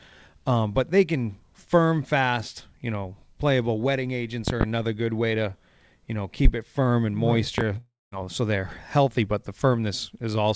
Um, but they can firm fast, you know, playable wetting agents are another good way to, you know, keep it firm and moisture, right. know, so they're healthy, but the firmness is